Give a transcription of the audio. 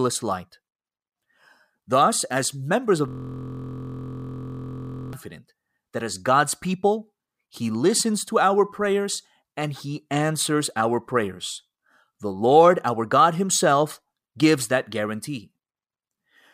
light. Thus, as members of confident that as God's people, he listens to our prayers and he answers our prayers. The Lord, our God himself, gives that guarantee.